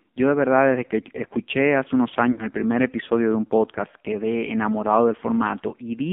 Yo de verdad desde que escuché hace unos años el primer episodio de un podcast quedé enamorado del formato y